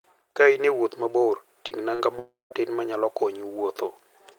Ka in e wuoth moro mabor, ting' nanga matin ma nyalo konyi wuotho.